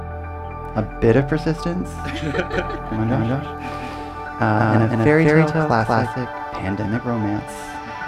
a bit of persistence, come on, Josh, uh, and a fairy tale classic pandemic romance,